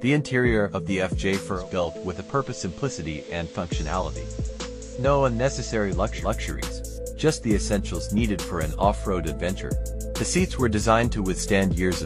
The interior of the FJ40 was built with a purpose simplicity and functionality. No unnecessary luxuries, just the essentials needed for an off-road adventure. The seats were designed to withstand years